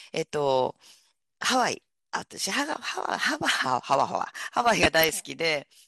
えっと、ハワイ。あ私、ハワ、ハワ、ハワ、ハワ、ハワ、ハワハワイが大好きで、